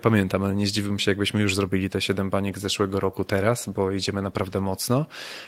pamiętam, ale nie zdziwiłbym się, jakbyśmy już zrobili te 7 baniek z zeszłego roku teraz, bo idziemy naprawdę mocno.